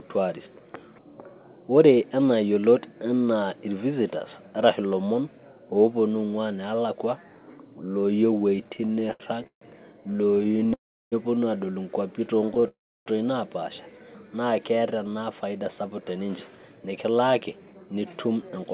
tourist, ore enaayiolot enaa ir visitors arashu ilomon ooponu ing'uaa neelakua looyieu iwoitin niirag, looyieu neponu adol inkuapi toonkoitoi napaasha naa keeta ena faida sapuk teninche nikilaaki nitum